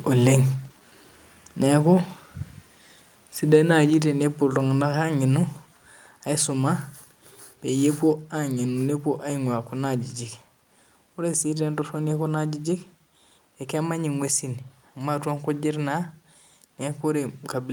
oleng neeku sidai naaji tenepuo iltung'ana ang'enu aisuma peeyie epuo ang'enu nepuo aingua Kuna ajijik ore sii entorini ekuna ajijik ekemany eng'uesi amu atua ngijit naa neeku ore nkabilaritin oo